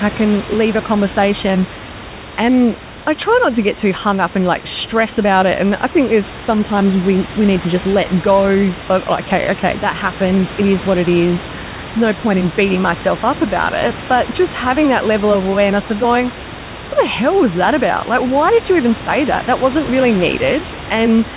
I can leave a conversation and I try not to get too hung up and like stress about it. And I think there's sometimes we we need to just let go of okay, okay, that happened. It is what it is. There's no point in beating myself up about it. But just having that level of awareness of going, what the hell was that about? Like, why did you even say that? That wasn't really needed. And